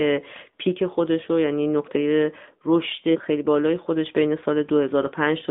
که پیک خودش رو یعنی نقطه رشد خیلی بالای خودش بین سال 2005 تا